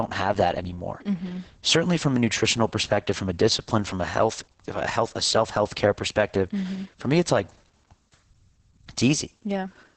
don't have that anymore. Mm-hmm. Certainly, from a nutritional perspective, from a discipline, from a health, a health, a self health care perspective, mm-hmm. for me, it's like it's easy. Yeah.